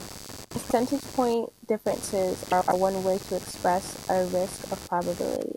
Percentage-point differences are one way to express a risk or probability.